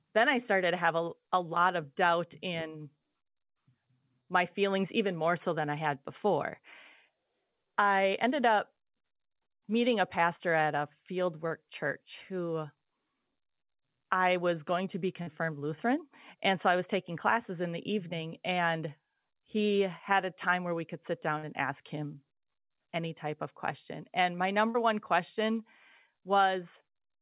then I started to have a, a lot of doubt mm-hmm. in my feelings, even more so than I had before. I ended up meeting a pastor at a fieldwork church who I was going to be confirmed Lutheran. And so I was taking classes in the evening, and he had a time where we could sit down and ask him any type of question. And my number one question was